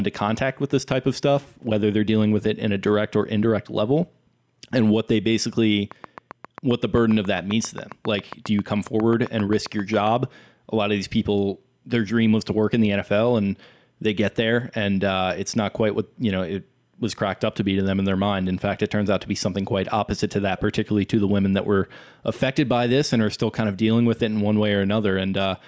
into contact with this type of stuff, whether they're dealing with it in a direct or indirect level, and what they basically, what the burden of that means to them. Like, do you come forward and risk your job? A lot of these people their dream was to work in the NFL, and they get there, and uh, it's not quite what you know it was cracked up to be to them in their mind. In fact, it turns out to be something quite opposite to that, particularly to the women that were affected by this and are still kind of dealing with it in one way or another. And uh,